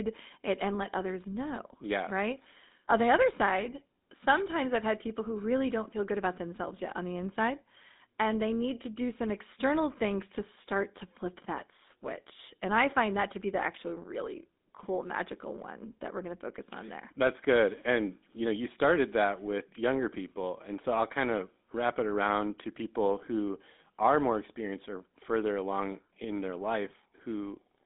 it and let others know. Yes. Right? On the other side, sometimes I've had people who really don't feel good about themselves yet on the inside, and they need to do some external things to start to flip that switch. And I find that to be the actual really cool magical one that we're going to focus on there. That's good. And you know, you started that with younger people, and so I'll kind of wrap it around to people who are more experienced or further along in their life who